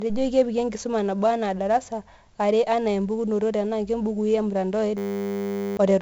Etejoki kepiki enkisuma nabo anaa darasa, are ana empukunoto, tenaa kembukui emtandao,